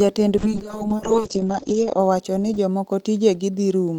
jatend Migao mar weche ma iye owachoni jomoko tijegi dhi rumo